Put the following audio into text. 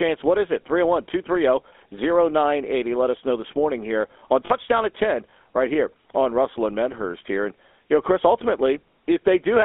chance, what is it? 301 230 0980. Let us know this morning here on Touchdown at 10, right here on Russell and Medhurst here. And, you know, Chris, ultimately, if they do have